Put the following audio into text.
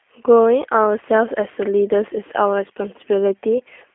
growing ourselves as leaders is our responsibility